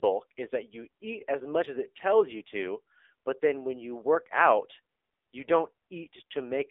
bulk is that you eat as much as it tells you to but then when you work out you don't eat to make